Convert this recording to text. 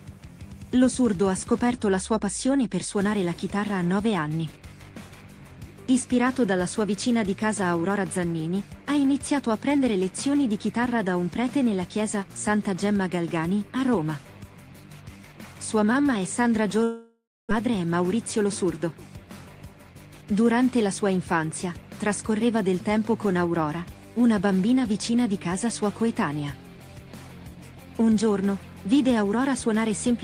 Lo surdo ha scoperto la sua passione per suonare la chitarra a 9 anni ispirato dalla sua vicina di casa Aurora Zannini, ha iniziato a prendere lezioni di chitarra da un prete nella chiesa Santa Gemma Galgani, a Roma. Sua mamma è Sandra Giorgio padre è Maurizio Losurdo. Durante la sua infanzia, trascorreva del tempo con Aurora, una bambina vicina di casa sua coetanea. Un giorno, vide Aurora suonare semplici